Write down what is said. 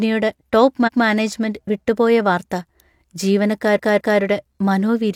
കമ്പനിയുടെ top management വിട്ടുപോയ വാർത്ത ജീവനക്കാരുടെ മനോവീര്യം